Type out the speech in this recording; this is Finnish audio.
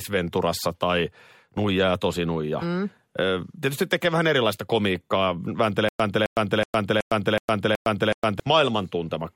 Ace Venturassa tai Nuija ja Tosi Nuija. Mm. Tietysti tekee vähän erilaista komiikkaa, vääntelee maailman tuntema